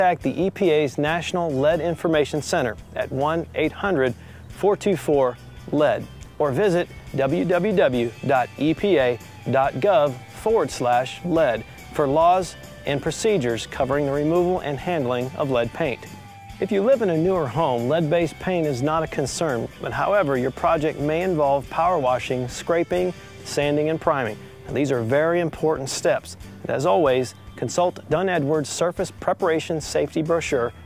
the EPA's National Lead Information Center at 1-800-424-LEAD or visit www.epa.gov forward lead for laws and procedures covering the removal and handling of lead paint. If you live in a newer home, lead-based paint is not a concern, but however, your project may involve power washing, scraping, sanding, and priming. these are very important steps, and as always, consult Dunn Edwards Surface Preparation Safety Brochure